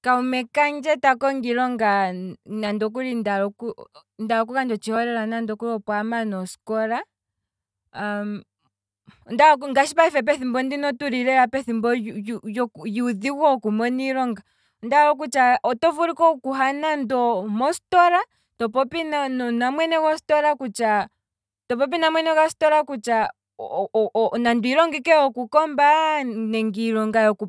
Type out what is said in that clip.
Kuume kandje ta kongo iilonga nande okuli ndaala oku- ndaala oku gandja otshiholelwa nande okuli, opo amana osikola, ngashi payife pethimbo ndino tuli lyu- lyu- lyuudhigu woku mona iilonga, oto vulu ike okuha nande omositola, to popi na mwene gositola kutya, to popi na mwene gositola kutya, nande iilonga ike yoku komba. nenge yoku